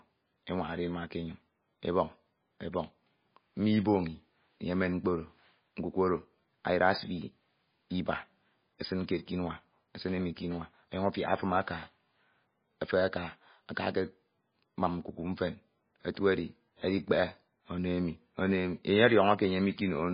emenere inua ke enyoñ ebọñ ebọñ mmo iboñi enye emen mkpo oro nkuku oro either esibe iba esin kied k'inua, esin emi k'inua ọnyañ afiak efin aka efehe aka amun nku efen otu edi edikpehe ono emi afiak ono emi enye ọdiọñọ eke enye mikinoho.